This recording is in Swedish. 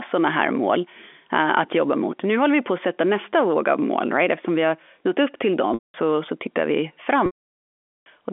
sådana här mål eh, att jobba mot. Nu håller vi på att sätta nästa våg av mål. Right? Eftersom vi har nått upp till dem så, så tittar vi framåt. och